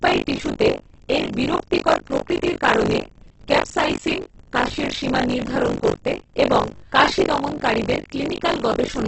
টিস্যুতে এর বিরক্তিকর প্রকৃতির কারণে, ক্যাপসাইসিন, কাশির সীমা নির্ধারণ করতে এবং কাশি দমনকারীদের ক্লিনিকাল গবেষণায়